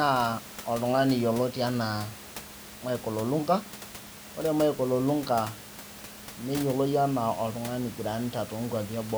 naa oltung'ani yioloti enaa Michael olunga ore michael olunga neyioloi enaa oltung'ani oiguranita toonkuapi eboo